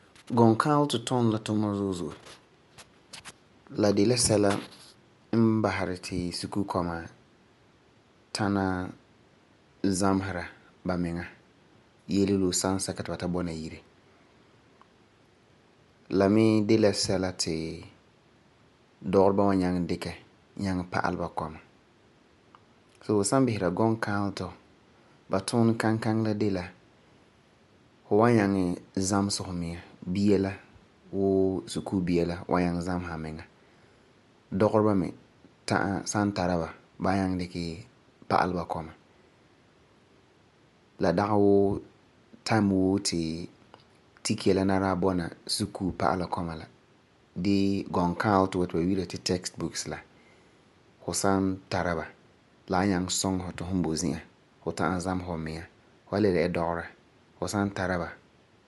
Gunkaaletɔ tuni la tuuma zo'e zo'e. La de la n biseri ti sukuu kɔma tana zamesera ba miŋa yeleyele wuu sansɛka ti ba ta bɔna yire. La mi de la sɛka ti dɔgereba wan nyaŋɛ dikɛ nyakŋɛ pa'alɛ ba kɔma. So, fu san bisera gunkaaletɔ ba tuuni kankaŋi la de la fu san nyaŋɛ zamesɛ fu miŋa gee dɔgera ba mi san tara ba, ba wan nyaŋɛ dikɛ pa'ala ba kɔma. La dagi wuu time woo ti tikya la nari ti a bɔna sukuu pa'ala kɔma la dee gunkaaletɔ wa ti ba yi'ira Ba ti text books la, fu san tara ba la wan nyaŋɛ suŋɛ ti fu zamesa funiŋa. Fu nari fu iŋɛ se'em